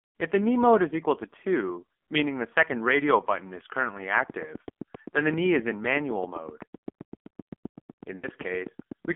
If the knee mode is equal to 2, meaning the second radio button is currently active, then the knee is in manual mode. In this case, we